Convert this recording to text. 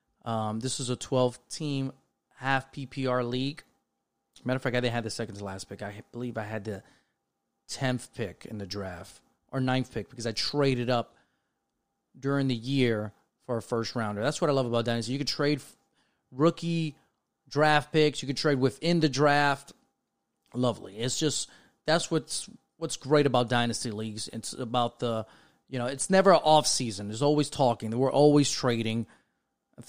Um, this was a 12 team half PPR league. Matter of fact, I didn't have the second to last pick. I believe I had the 10th pick in the draft or 9th pick because I traded up during the year for a first rounder. That's what I love about Dynasty. You could trade rookie draft picks, you could trade within the draft. Lovely. It's just that's what's what's great about dynasty leagues. It's about the you know, it's never off season. There's always talking. We're always trading